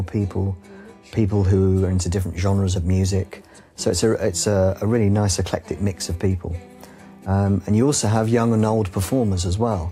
people, people who are into different genres of music, so it's a, it's a, a really nice eclectic mix of people. Um, and you also have young and old performers as well.